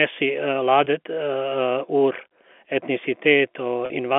ladet ord, etnisitet og